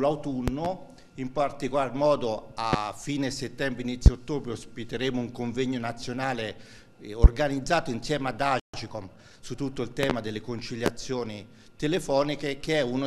sull'autunno in particolar modo a fine settembre, inizio ottobre ospiteremo un convegno nazionale eh, organizzato insieme ad Agicom su tutto il tema delle conciliazioni telefoniche che è uno